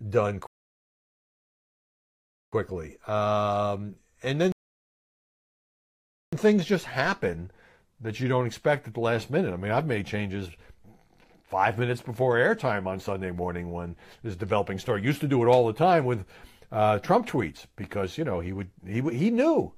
done quickly. Um, and then things just happen that you don't expect at the last minute. I mean, I've made changes five minutes before airtime on Sunday morning when this developing story. Used to do it all the time with uh, Trump tweets because you know he would he he knew.